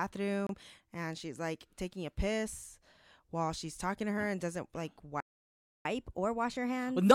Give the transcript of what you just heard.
bathroom and she's like taking a piss while she's talking to her and doesn't like wipe or wash her hands.